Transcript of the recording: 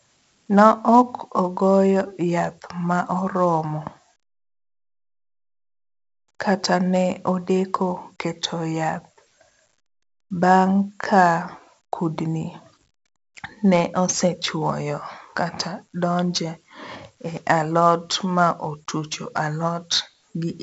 ne ok ogoyo yath ma oromo kata ne odeko keto yath bang' ka kudni ne osechwoyo kata donje alot ma otucho alot gi